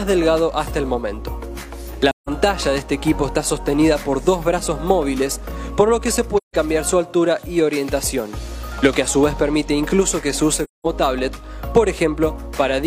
delgado hasta el momento. La pantalla de este equipo está sostenida por dos brazos móviles, por lo que se puede cambiar su altura y orientación, lo que a su vez permite incluso que se use tablet, por ejemplo, para